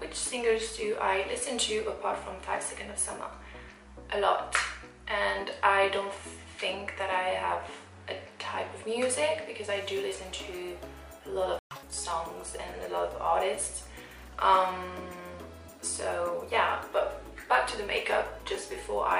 which singers do I listen to apart from Five Seconds of Summer? A lot. And I don't think that I have a type of music because I do listen to a lot of songs and a lot of artists. Um, so yeah, but back to the makeup, just before I